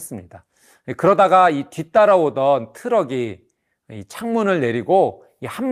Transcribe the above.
했습니다. 그러다가 이 뒤따라오던 트럭이 이 창문을 내리고 이 한마디